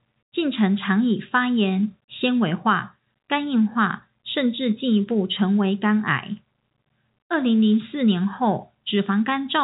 进程常以发炎、纤维化、肝硬化，甚至进一步成为肝癌。二零零四年后，脂肪肝造